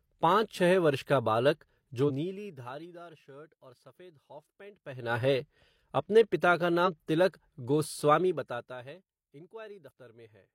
पाँच छ: वर्ष का बालक, जो नीली धारीदार शर्ट और सफ़ेद हॉफ़ पैण्ट पहना है, अपने पिता का नाम, तिलक गो स्वामी बताता है, इन्क्वायरी दफ़्तर में है